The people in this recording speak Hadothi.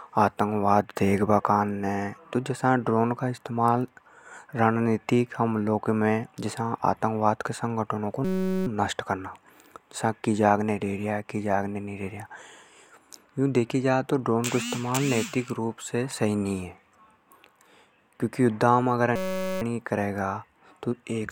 आतंकवाद देख बा काने। जसा आतंकवादी की जाग ने हेगा का नी हेगा। यू देखी जा तो ड्रोन को इस्तेमाल नैतिक रूप से सही नी